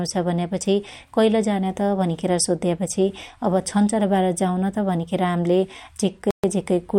छ भन्यापछि कइल जान्या त भनिखेर सोध्यापछि अब छन्चर बार जाउन त भनिखेर हाम्ले झिक्कै झिक्कै